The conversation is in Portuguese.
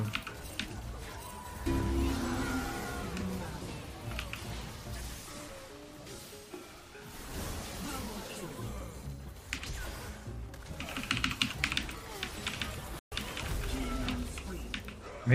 Vem